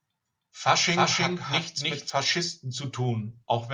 Fasching hat nichts mit Faschisten zu tun, auch